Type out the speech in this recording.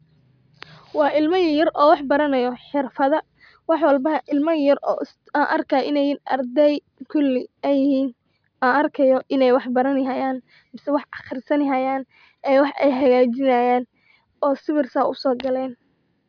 Wa ilama yaryar o wax baranayo xirfada, wax walbana ilama yaryar an arkay inay yihin ardey kuli ay yihin an arkayo inay baranihayan mise wax aqrusanihayan ee wax ayhagajinihayan oo sawir saa u sogalen.